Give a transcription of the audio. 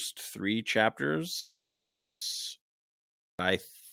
three chapters, I, th-